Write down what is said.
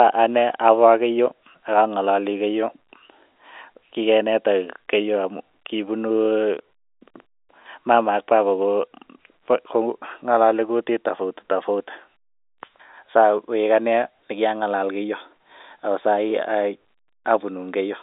ane apa keiyo ak ang'alali keiyo, kikeneta keiyo amu kipunu mama ak papa ko pot ko ng'alali kutit topauti topauti, sa koek ane ne kyang'alal keiyo ako sai aai apunu keiyo,